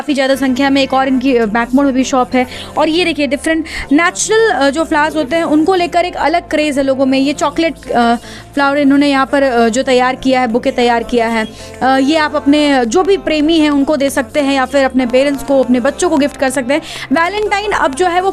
काफ़ी ज़्यादा संख्या में एक और इनकी बैकमोड में भी शॉप है और ये देखिए डिफरेंट नेचुरल जो फ्लावर्स होते हैं उनको लेकर एक अलग क्रेज़ है लोगों में ये चॉकलेट फ्लावर इन्होंने यहाँ पर जो तैयार किया है बुके तैयार किया है ये आप अपने जो भी प्रेमी हैं उनको दे सकते हैं या फिर अपने पेरेंट्स को अपने बच्चों को गिफ्ट कर सकते हैं वैलेंटाइन अब जो है वो